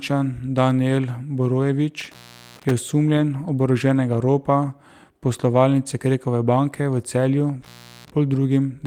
Danijel Borojević osumljen oboroženega ropa poslovalnice Krekove banke v Celju poldrugim